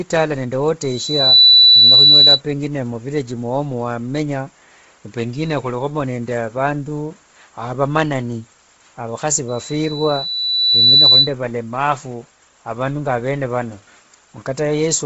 mwitala nde woteshia onyala khunyola pengine muvillage mwao mwawamenya, pengine khurikhomo nde avandu, avamanani avakhasi vafwirwa, pengine khuri ende valemavu, avandu ngavene vano. Kata yesu